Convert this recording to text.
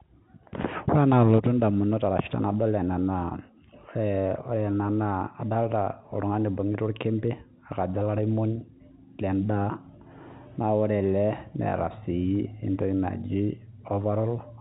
Wore ena nalotu indamunot arashu tenadol ena naa, wore ena naa kadoolta oltungani oibungita orkiembe, naa kajo olairemoni lendaa, naa wore ele neeta sii entoki naji overall